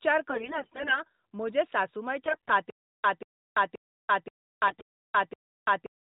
करिनासतना म्हजे सासूमांयच्या कातीच्या